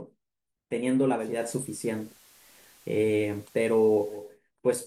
teniendo la velocidad suficiente. Eh, pero pues